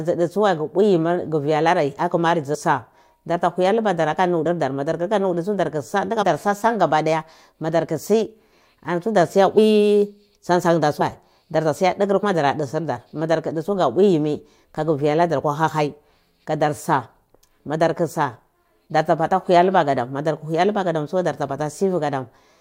dzidhe tsuwai guh pwi yimi tsu gu via alar yimi akumari dza sa darta huya luba muarnudur dar madar ku nudur dar madar ku nudurdar tsudar kuso ndiga da su san gabadaya madarkusi antu darsuwa mpwi yimir dar uga via labar akwa hohwoi kadarsa madarkusa darkubata huya laba gadamu dar da bala sivi gadam